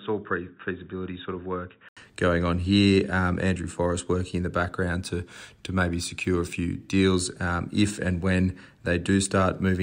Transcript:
It's all pre feasibility sort of work going on here. Um, Andrew Forrest working in the background to to maybe secure a few deals um, if and when they do start moving